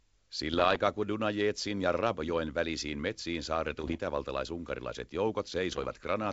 Sillä aikaa, kun Dunajetsin ja Rabjoen välisiin metsiin saaretut itävaltalais-unkarilaiset joukot seisoivat